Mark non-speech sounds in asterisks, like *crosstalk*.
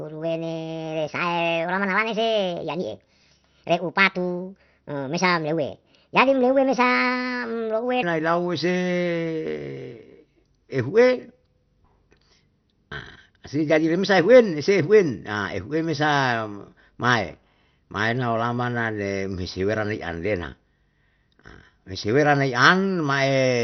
rehuruwene resae olama na lane se iya ni'e, re upatume sa umleuwe, jadi leuwe me sam louwe na ilau use, ehuwe *hesitation* si jadi remesa ehuwen, esehuwen *hesitation* ehue me sa mae, mae na olama na ne am hisiwera nei an lena. *hesitation* resiwena nai an